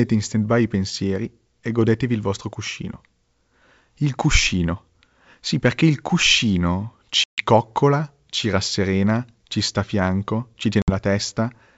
in stand-by i pensieri e godetevi il vostro cuscino. Il cuscino. Sì, perché il cuscino ci coccola, ci rasserena, ci sta a fianco, ci tiene la testa,